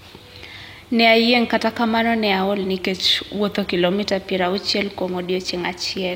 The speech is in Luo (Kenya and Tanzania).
Ne ayieng kata kamano ne aol nikech wuotho kilomita pier auchiel kuom odiechieng achiel.